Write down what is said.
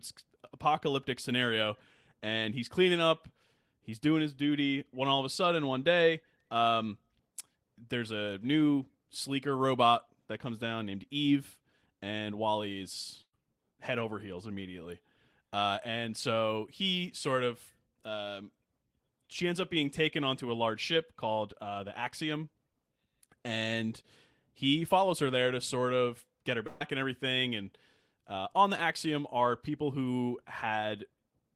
apocalyptic scenario, and he's cleaning up. He's doing his duty. When all of a sudden, one day, um, there's a new sleeker robot that comes down named Eve, and WALL-E's head over heels immediately. Uh, and so he sort of, um, she ends up being taken onto a large ship called uh, the Axiom, and he follows her there to sort of get her back and everything. And uh, on the Axiom are people who had